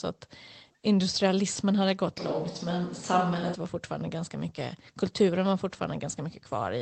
att industrialismen hade gått långt men samhället var fortfarande ganska mycket, kulturen var fortfarande ganska mycket kvar